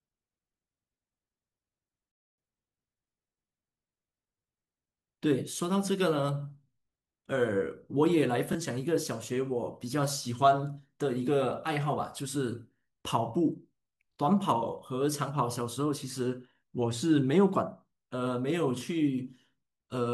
对，说到这个呢，呃，我也来分享一个小学我比较喜欢的一个爱好吧，就是跑步，短跑和长跑。小时候其实我是没有管呃没有去呃